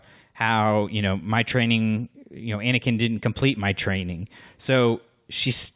how, you know, my training, you know, Anakin didn't complete my training. So she's